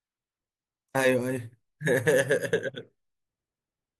ايوه ايوه